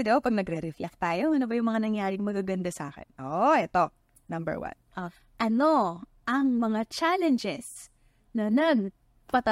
daw, pag nagre-reflect tayo, ano ba yung mga nangyari mo gaganda sa akin? Oh, ito. Number one. Uh, ano ang mga challenges na nagpatatag